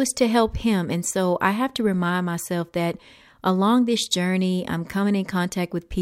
was to help him. And so I have to remind myself that along this journey, I'm coming in contact with